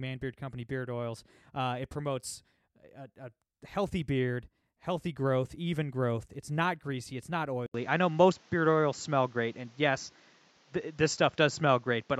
Man Beard Company beard oils. Uh, it promotes a, a healthy beard healthy growth, even growth. It's not greasy, it's not oily. I know most beard oils smell great, and yes, th- this stuff does smell great, but